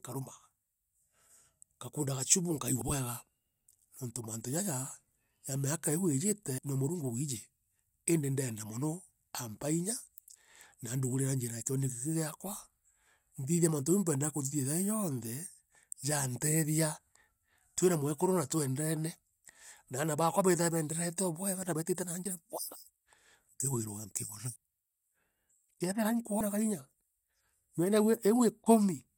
nkaruma ngakunda gachubu nkaigua bwega nontu mantu jaja ja miaka iiu iijire no Murungu wiijie iindi ndenda mono aampa inya na anduguriwa njira ya kioneki kii giakwa nthithira maantu jau mpendaa kuthithia ja jonthe jaantethia twina mwekuru no twendane na aana baakwa beethira beendereete bwega na beetitea njiro bwega nkiwiragua nkiona. Kethira inkwona kainya nwene nwene iu ikumi.